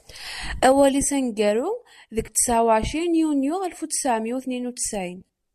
Awal-is aneggaru deg ttɛa u ɛcrin Yunyu alef u ttɛemya u tniyen u ttɛin.